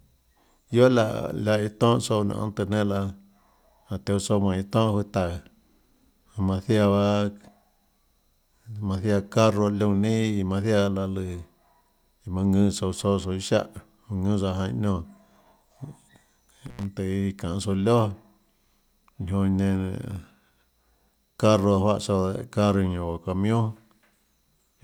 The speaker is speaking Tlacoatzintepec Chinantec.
guiohà láhã láhãiã tonhâ tsouã nonê tùhå nénâ laã jánhåtiuã tsouã mánhå iã tonhâ juøå taùå manã ziaã bahâ manã ziaã carro liónã nienâ iã manã ziaã laå lùã iã manã ðùnâ tsouã tsóâ tsouã iâ ziáhã onã ðùnâtsouã jeinhâ niónã mønâ tøhê iâ ðanê tsouã lioàiã jonã iã nenã nénå carro juáhã tsouã dehâ carro ñanã oå camión iã